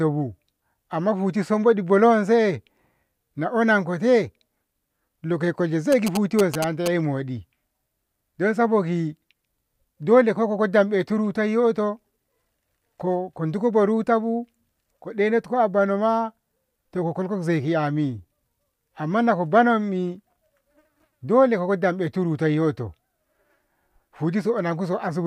zoitabu amma futti sumboɗi bolo wanse na onankote lokoi kola zai ki futti wanse ankai moɗi dan sabogi dole ko kokoi danɓetu ruutay yoto ko kontiko bo ruuta bu ko denatko a banoma ko kolko zaiki 'yami amma nako bonammi dole goko danɓetu ruttay yoto gudiso nako so Asubur